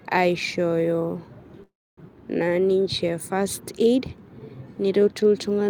aishooyo na minche first aid neretu ltunganak